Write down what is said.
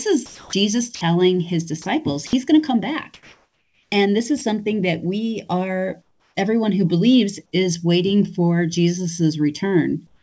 is Jesus telling his disciples he's going to come back. And this is something that we are, everyone who believes is waiting for Jesus's return.